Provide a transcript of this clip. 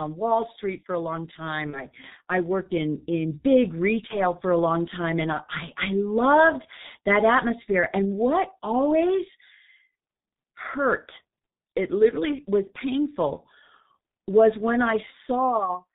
on wall street for a long time i worked in in big retail for a long time and i i loved that atmosphere and what always hurt it literally was painful was when i saw